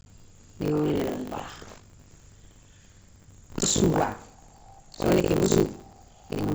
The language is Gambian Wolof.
dinga mun a nelaw bu baax usurwaat. Boo lekkee ba suur dinga mun